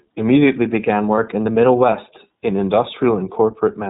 immediately began work in the Middle West in industrial and corporate